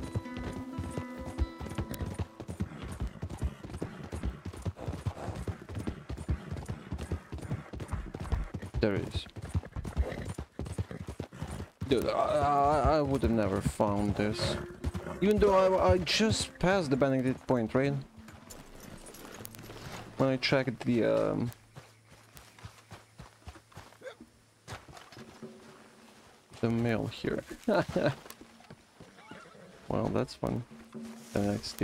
There is. Dude, I, I would have never found this. Even though I, I just passed the Benedict point, right? When I checked the... Um... The mail here. well, that's fun. And I still